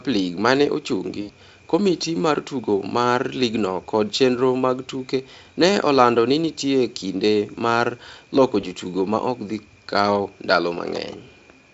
League ma ne ochungi, komiti mar tugo mar ligno kod chenro mag tuke ne olando ni nitie kinde mar loko jotugo ma ok dhi kawo ndalo mang'eny.